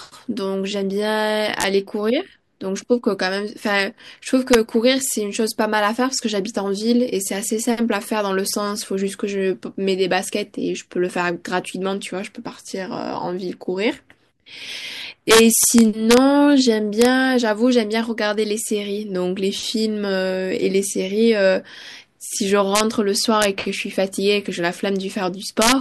donc j'aime bien aller courir. Donc je trouve que quand même, enfin, je trouve que courir c'est une chose pas mal à faire parce que j'habite en ville et c'est assez simple à faire dans le sens, faut juste que je p- mets des baskets et je peux le faire gratuitement, tu vois, je peux partir euh, en ville courir. Et sinon, j'aime bien, j'avoue, j'aime bien regarder les séries, donc les films euh, et les séries. euh, si je rentre le soir et que je suis fatiguée et que j'ai la flemme de faire du sport,